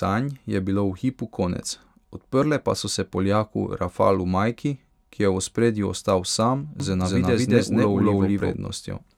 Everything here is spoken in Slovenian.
sanj je bilo v hipu konec, odprle pa so se Poljaku Rafalu Majki, ki je v ospredju ostal sam z navidez neulovljivo prednostjo.